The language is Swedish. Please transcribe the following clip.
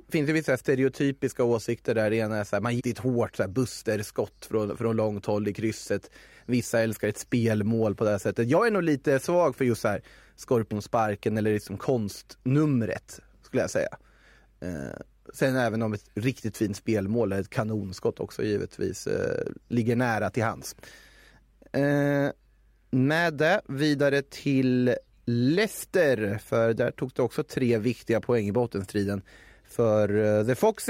finns det vissa stereotypiska åsikter där? ena är så här, man riktigt hårt så här, busterskott från, från långt håll i krysset. Vissa älskar ett spelmål på det här sättet. Jag är nog lite svag för just så här, skorpionsparken eller liksom konstnumret, skulle jag säga. Eh, sen även om ett riktigt fint spelmål, ett kanonskott också givetvis, eh, ligger nära till hands. Eh, med det vidare till Leicester. För där tog det också tre viktiga poäng i bottenstriden. För eh, The Foxes